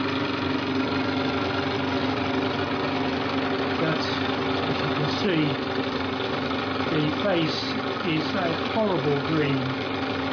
but as you can see the face is a horrible green